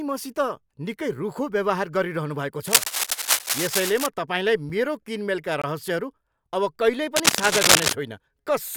मसित निकै रूखो व्यवहार गरिरहनु भएको छ यसैले म तपाईँलाई मेरो किनमेलका रहस्यहरू अब कहिल्यै पनि साझा गर्ने छुइन, कस्सम